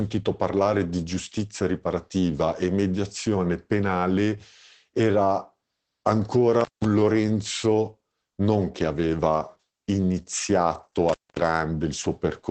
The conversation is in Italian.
sentito parlare di giustizia riparativa e mediazione penale era ancora un Lorenzo non che aveva iniziato grande il suo